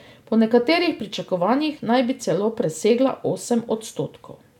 Po nekaterih pričakovanjih naj bi celo presegla osem odstotkov.